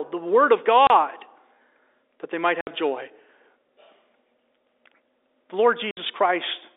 the word of God, that they might have joy. The Lord Jesus Christ,